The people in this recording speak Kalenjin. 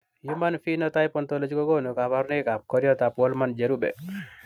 Human Phenotype Ontology kokonu kabarunoikab Koriotoab Wolman cherube